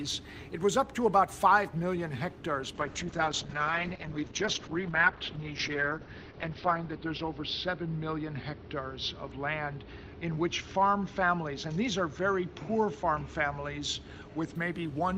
It was up to about 5 million hectares by 2009, and we've just remapped Niger and find that there's over 7 million hectares of land in which farm families, and these are very poor farm families with maybe one,